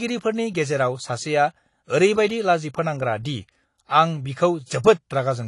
थागिरिफोरनि गेजेराव सासेया ओरैबायदि लाजिफोनांग्रा दि आं बिखौ जोबोद रागा